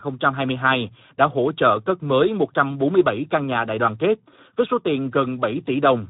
2022 đã hỗ trợ cất mới 147 căn nhà đại đoàn kết với số tiền gần 7 tỷ đồng.